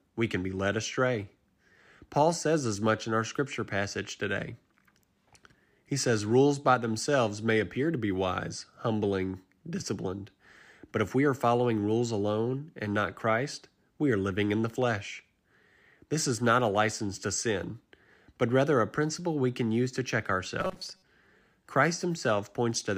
we can be led astray. Paul says as much in our scripture passage today. He says, Rules by themselves may appear to be wise, humbling, disciplined, but if we are following rules alone and not Christ, we are living in the flesh. This is not a license to sin, but rather a principle we can use to check ourselves. Christ himself points to the